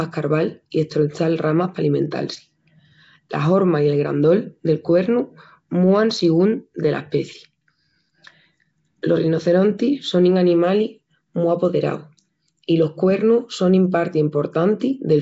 escarval i estronchal ramas pa alimental-si. La horma i el grandol del cuernu múan sigún dela aspeci. Los rinocerontis sonin animalis mu apoderaus i los cuernus sonin parti emportanti del